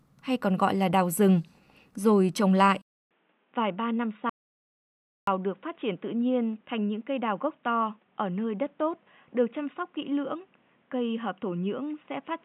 hay còn gọi là đào rừng, rồi trồng lại. Vài ba năm sau, đào được phát triển tự nhiên thành những cây đào gốc to, ở nơi đất tốt, được chăm sóc kỹ lưỡng, cây hợp thổ nhưỡng sẽ phát